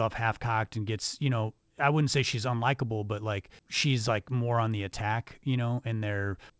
off half cocked and gets, you know, I wouldn't say she's unlikable, but like she's like more on the attack, you know, in their